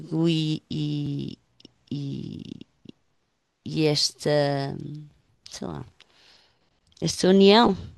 e, e, e, e esta, sei lá, esta união.